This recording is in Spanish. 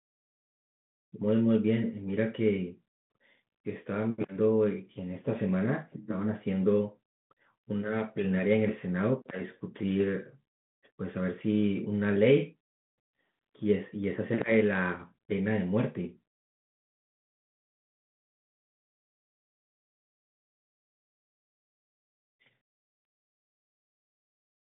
Muy, muy bien. Y Mira que yo estaba viendo eh, que en esta semana estaban haciendo una plenaria en el Senado para discutir, pues a ver si una ley que es, y es acerca de la pena de muerte.